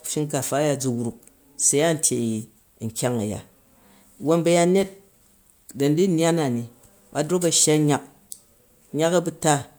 shinkafa aya zu wrak sai a n tyei nkyang aya. Won bayanyet dani di u nyaan na ni, ba drok a shya nyak, nyak abuta